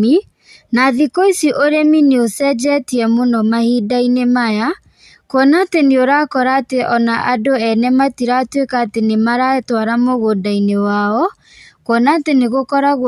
na thikũ ici ũrĩmi nĩ ũcenjetie mũno mahinda-inĩ maya, kuona atĩ nĩ ũrakora atĩ andũ ene matiratwĩka atĩ nĩmaretwara mũgũnda-inĩ wao, kuona atĩ nĩgũkoragwo